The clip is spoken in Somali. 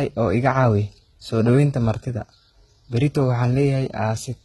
oo iga caawi soo dhawaynta martida, berrito waxaan leeyahay aasid.